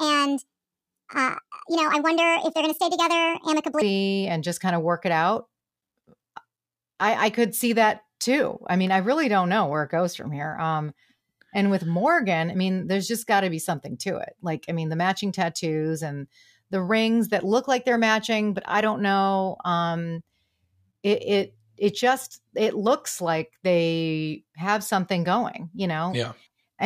and uh, you know, I wonder if they're gonna stay together amicably and just kind of work it out. I, I could see that too. I mean, I really don't know where it goes from here. Um, and with Morgan, I mean, there's just got to be something to it. Like, I mean, the matching tattoos and the rings that look like they're matching, but I don't know. Um, it, it, it just, it looks like they have something going, you know? Yeah.